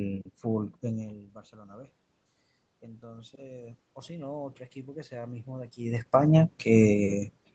el full, en el Barcelona B. Entonces, o si no, otro equipo que sea mismo de aquí de España, que,